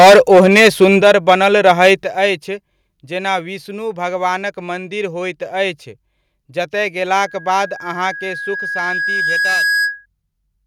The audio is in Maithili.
घर ओहने सुन्दर बनल रहैत अछि जेना विष्णु भगवानक मन्दिर होइत अछि, जतय गेलाक बाद अहाँकेँ सुख शान्ति भेटत।